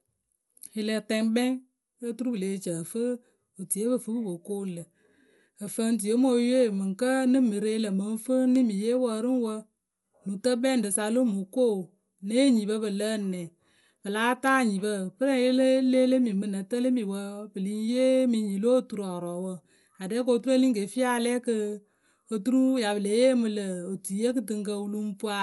a la tɛŋ kpɛŋ oturu pǝ leh ci ǝ fɨ otuiye pǝ fǝ pǝ po koonu lǝ̈. Ǝfǝŋtuiye mo ye mǝŋkǝ́ ŋ neh mǝ re lǝ̂ mǝŋ fǝ nɨ mǝ yee wǝ ri ŋ wǝ nutǝkpɛŋrǝ sa lǝŋ mǝ ko, ne enyipǝ pǝ lǝ nɛ? Pǝ láa taa enyipǝ? Pɨrǝŋye le le lemi mǝ nǝ tǝ lemi wǝǝ pǝ lǝŋ yee mi nyi lo turɔɔrɔɔwǝ aɖɛ ko turu ǝ lǝŋ ke fii a lɛ kɨ oturu pǝ ya lée yee mǝ lǝ̈ cotuiye kɨtɨŋkǝ wǝ lǝŋ poŋ